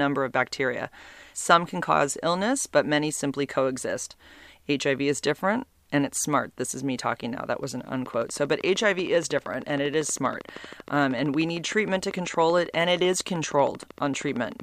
number of bacteria. Some can cause illness, but many simply coexist. HIV is different and it's smart. This is me talking now. That was an unquote. So, but HIV is different and it is smart. Um, and we need treatment to control it, and it is controlled on treatment.